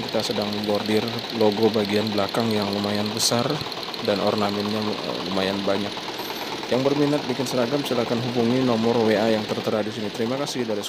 kita sedang bordir logo bagian belakang yang lumayan besar dan ornamennya lumayan banyak. Yang berminat bikin seragam silahkan hubungi nomor WA yang tertera di sini. Terima kasih dari